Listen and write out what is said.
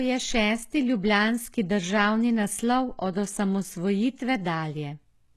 je šesti ljubljanski državni naslov od osamosvojitve dalje.